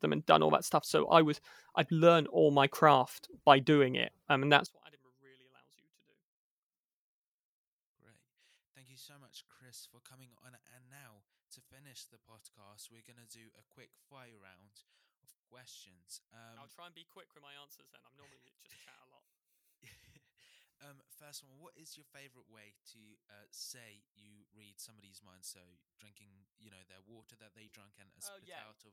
them and done all that stuff. So I was I'd learned all my craft by doing it. Um, and that's what Edinburgh really allows you to do. Great. Thank you so much, Chris, for coming on. And now, to finish the podcast, we're going to do a quick fire round of questions. Um, I'll try and be quick with my answers then. I'm normally just chat a lot. um, first one, what is your favorite way to uh, say you read somebody's mind? So drinking, you know, their water that they drank and uh, spit yeah, out of.